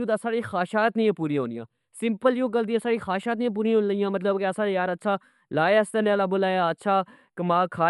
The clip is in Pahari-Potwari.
ساڑیان خوائشات نی پوریا ہون لگیا سمپل یو گل دی ساڑیاں خوائشات نی پوری ہون لگیا اسا اچھا لائے واستہ نی لبن لگا، اچھا کھائے